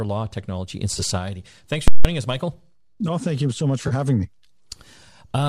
Law, Technology and Society. Thanks for joining us, Michael. No, thank you so much for having me. Uh,